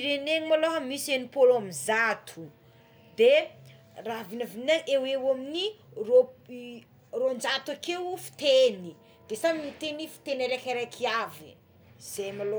firenena aloha maloha misy enimpolo amigny zato de raha vinavinaina eo amin'ny roapo- roanjato akeo fiteny de samy miteny fitegny araikiaika avy ze malôha